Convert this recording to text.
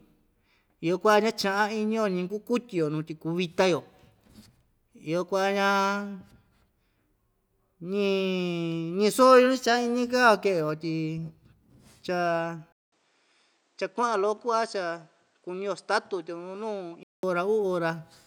iyo ku'a ñacha'a iñi‑yo ñi kukutyio nu tyi kuvita‑yo iyo ku'a ña ñii ñii‑soo‑yu ñacha'an iñika‑yo ke'e‑yo tyi cha chakua'an loko ku'a cha kuñi‑yo statu tya nu nu iin ora uu ora